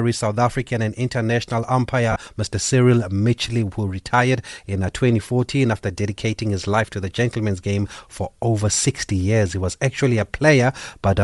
South African and international umpire, Mr. Cyril Mitchley, who retired in uh, 2014 after dedicating his life to the gentleman's game for over 60 years. He was actually a player, but